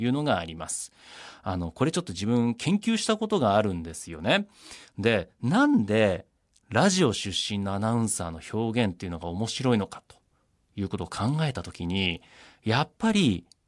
いうのがあります。あの、これちょっと自分研究したことがあるんですよね。で、なんで、ラジオ出身のアナウンサーの表現っていうのが面白いのかということを考えたときに、やっぱり